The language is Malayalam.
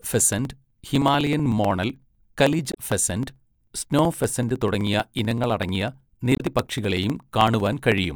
Pheasant, Himalayan monal, kalij pheasant, snow pheasant തുടങ്ങിയ ഇനങ്ങളടങ്ങിയ നിരവധി പക്ഷികളെയും കാണുവാൻ കഴിയും.